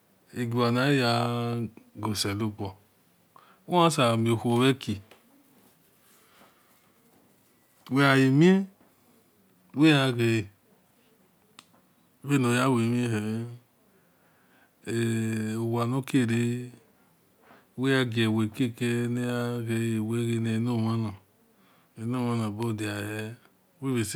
bhe giu wa nay go- selobua wo yan sabo mio khuo bheki wel ghai mie wilgha ghele bhe nor ya ivie mhi hel bho wa nokie-re wigha gie bho ekeke ne gha ghele wil seye